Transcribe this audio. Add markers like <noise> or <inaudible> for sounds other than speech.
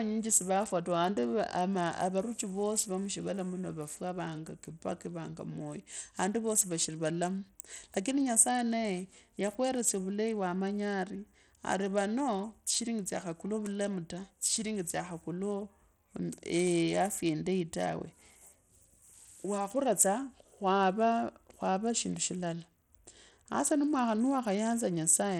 vanyinji sifuvafwa andi ama avavuchi vosi vifwa vanga kibaki vanga moi vamushivala muno andi vosi vashiri valamu, lakini nyasaye neye yamanga ari, vanoo tsishiringi tsya khakula vulamu ta tishirinji tsya khakhula <hesitation> afya inda; tawe, wakhura tsa khwava, khwava eshindu shilala, hasa nwakhayanza nyasaye